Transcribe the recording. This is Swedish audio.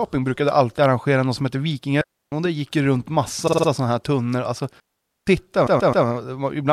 brukade alltid arrangera något som heter Vikingarundan och det gick ju runt massa sådana här tunnor. Alltså, tittade, ibland